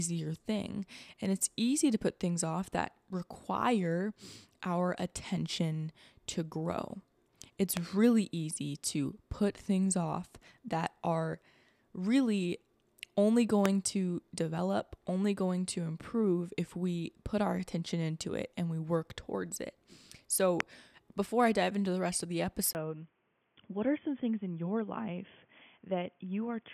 easier thing. And it's easy to put things off that require our attention to grow. It's really easy to put things off that are really only going to develop, only going to improve if we put our attention into it and we work towards it. So, before I dive into the rest of the episode, what are some things in your life that you are